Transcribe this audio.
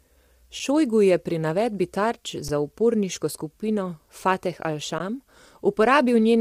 Šojgu je pri navedbi tarč za uporniško skupino Fateh Al Šam uporabil njeno